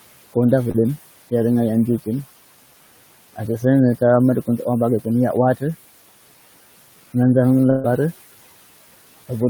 ko nda vɨɗɚn hɨya rengɚ’ɚ ayam njikɨn sɚ ta madɨkung iwa mba gɚkɨn ya iwatɚ huna nzan huna labare kabu